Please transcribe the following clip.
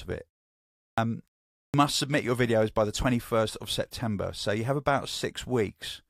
of it. Um, you must submit your videos by the 21st of September. So you have about six weeks.